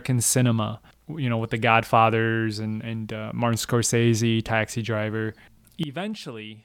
cinema, you know, with The Godfathers and, and uh, Martin Scorsese, Taxi Driver. Eventually,